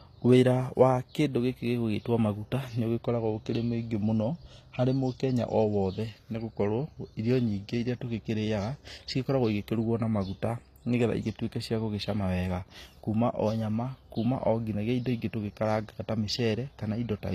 Wĩra wa kĩndũ gĩkĩ gĩgũĩtwo maguta nĩ ũgĩkoragũo ũkĩrĩ mũingĩ mũno, harĩ mũkenya o wothe nĩ gũkorũo irio nyingĩ iria tũgĩkĩrĩaga cigĩ koragũo igĩkĩrugũo na maguta nĩgetha igĩtuĩke cia gũgĩcama wega. Kuuma o nyama, kuuma onginagia indo ingĩ tũgĩkarangaga, ta mĩcere kana indo ta